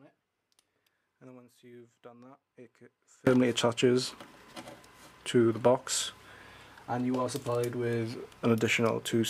firmly attaches to the box and you are supplied with an additional two